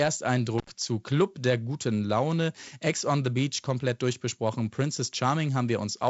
Ersteindruck zu Club der guten Laune, Ex on the Beach komplett durchbesprochen, Princess Charming haben wir uns